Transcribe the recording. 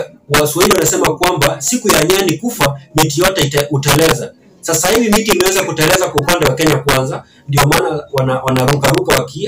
Waswahili wanasema kwamba siku ya nyani kufa miti yote uteleza. Sasa hivi miti imeweza kuteleza kwa upande wa Kenya Kwanza, ndio maana wanarukaruka wana